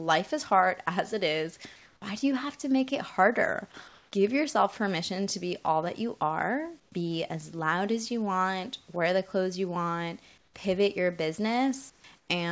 life is hard as it is. Why do you have to make it harder? Give yourself permission to be all that you are, be as loud as you want, wear the clothes you want, pivot your business,